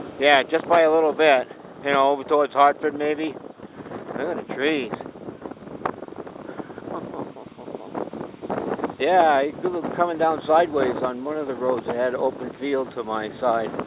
Yeah, just by a little bit. You know, over towards Hartford, maybe. Look at the trees. Yeah, I coming down sideways on one of the roads that had open field to my side.